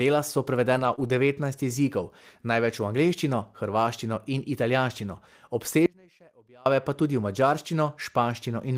dela so prevedena v devetnajst jezikov, največ v angleščino, hrvaščino in italijanščino, obsežnejše objave pa tudi v madžarščino, španščino